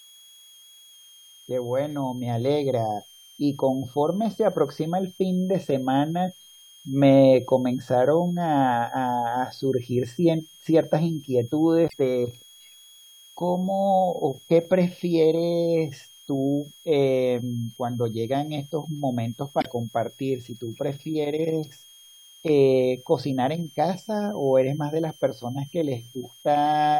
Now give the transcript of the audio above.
Qué bueno, me alegra. Y conforme se aproxima el fin de semana, me comenzaron a, a- a surgir cien- ciertas inquietudes de cómo o qué prefieres tú eh, cuando llegan estos momentos para compartir, si tú prefieres eh, cocinar en casa o eres más de las personas que les gusta